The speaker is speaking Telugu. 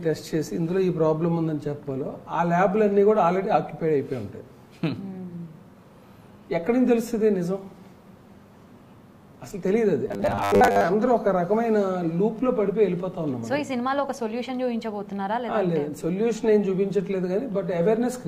టెస్ట్ చేసి ఇందులో ఈ ప్రాబ్లం ఉందని చెప్పాలో ఆ ల్యాబ్లన్నీ కూడా ఆల్రెడీ ఆక్యుపైడ్ అయిపోయి ఉంటాయి hmm. ఎక్కడి నుంచి తెలుస్తుంది నిజం అసలు తెలియదు అది అంటే అట్లాగా అందరూ ఒక రకమైన లూప్ లో పడిపోయి వెళ్ళిపోతా ఉన్నాం సో ఈ సినిమాలో ఒక సొల్యూషన్ చూపించబోతున్నారా లేదు సొల్యూషన్ ఏం చూపించట్లేదు కానీ బట్ అవేర్నెస్